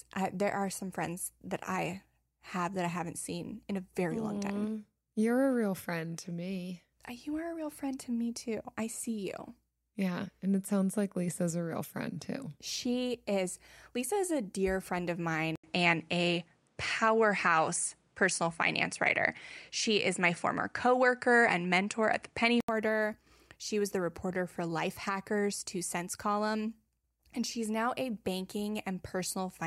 I, there are some friends that I have that I haven't seen in a very long time. You're a real friend to me. Uh, you are a real friend to me too. I see you. Yeah. And it sounds like Lisa's a real friend too. She is. Lisa is a dear friend of mine and a powerhouse personal finance writer. She is my former coworker and mentor at the Penny Hoarder. She was the reporter for Lifehacker's Two Cents column and she's now a banking and personal